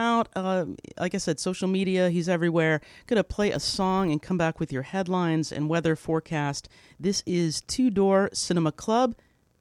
out. Uh, like I said, social media, he's everywhere. Going to play a song and come back with your headlines and weather forecast. This is Two Door Cinema Club.